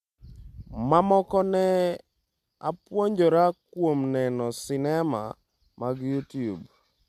mamoko ne apuonjora kuom neno sinema mag Youtube."